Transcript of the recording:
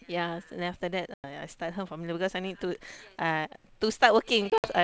ya so then after that I start her formula because I need to uh to start working cause I